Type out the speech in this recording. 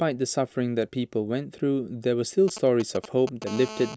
the suffering the people went through there were still stories of hope that lifted